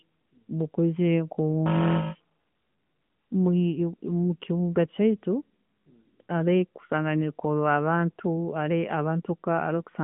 mukozire nko munju mwi- mukibuga kyaitu, haroho ebi okusanga nibikorwa abantu, haroho